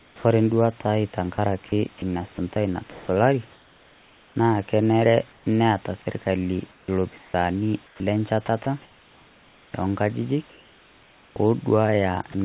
Ore enduata aii tenkaraki Ina suntai natusulari naa kenare Neeta sirkali ilopisaani lenchatata ongajijik loduaya